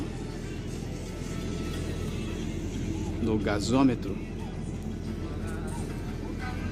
do gasômetro.